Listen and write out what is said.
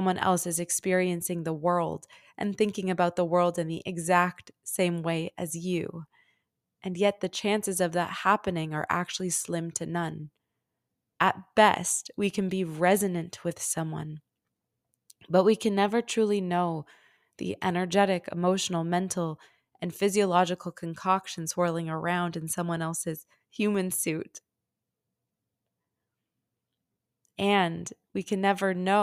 someone else is experiencing the world and thinking about the world in the exact same way as you. And yet, the chances of that happening are actually slim to none. At best, we can be resonant with someone, but we can never truly know the energetic, emotional, mental, and physiological concoction swirling around in someone else's human suit. And we can never